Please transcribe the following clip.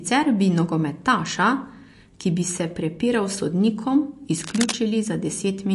sicer bi nogometaša, ki bi se prepiral s sodnikom, izključili za deset